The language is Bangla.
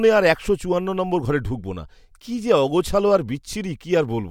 আর একশো চুয়ান্ন নম্বর ঘরে ঢুকবো না, কী যে অগোছালো আর বিচ্ছিরি কি আর বলব!